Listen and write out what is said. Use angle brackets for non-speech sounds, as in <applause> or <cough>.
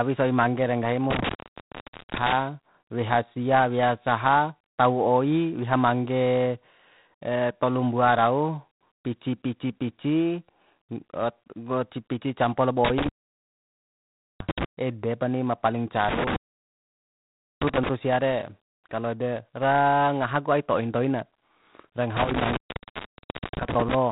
ndawisa oi mangge de nggahi mu pataha weha sia weha saha tau oi weha mangge <hesitation> tolu mbua rau pici pici pici <hesitation> nggo pici <hesitation> pici campo labo ede pani ma paling caru sia re kalo ede ra ngaha ku ai to'i ntoi na ra ngaha tolo